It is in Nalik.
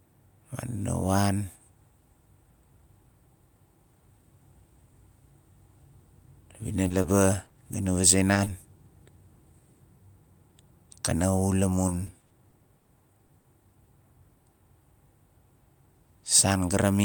ma dina wan la bina laaba ga na vaze nan "ka na wul amun san ga ramin